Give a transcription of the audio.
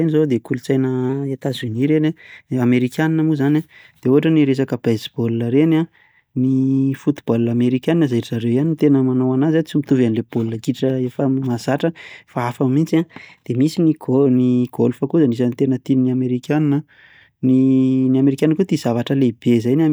izao dia kolontsaina any Etazonia ireny an, amerikana moa izany an dia ohatra hoe ireny resaka baseball ireny an, ny football amerikana izay ry zareo ihany no tena manao an'azy an, tsy mitovy amin'ilay baolina kitra efa mahazatra fa hafa mihintsy an, dia misy ny golf koa izay anisany tena tian'ny amerikana. Ny amerikana koa tia zavatra lehibe izay ny